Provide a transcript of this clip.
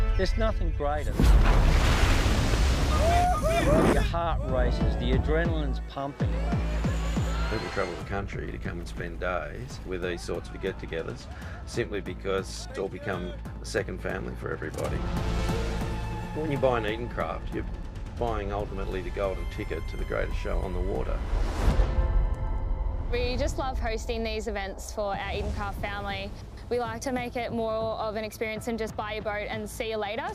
There's nothing greater. Your heart races, the adrenaline's pumping. People travel the country to come and spend days with these sorts of get-togethers simply because it's all become a second family for everybody. When you buy an Edencraft, you're buying ultimately the golden ticket to the greatest show on the water. We just love hosting these events for our Edencraft family. We like to make it more of an experience than just buy a boat and see you later,